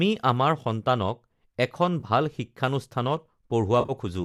আমাৰ সন্তানক এখন ভাল শিক্ষানুষ্ঠানত পঢ়ুৱাব খোজোঁ